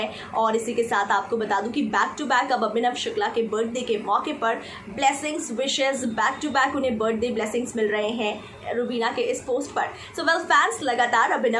और इसी के साथ आपको बता दूँ कि बैक टू बैक अब अभिनव शुक्ला के बर्थडे के मौके पर blessings wishes back to back उन्हें बर्थडे ब्लेसिंग्स मिल रहे हैं रुबीना के इस पोस्ट पर सो वेल फैंस लगातार अभिनव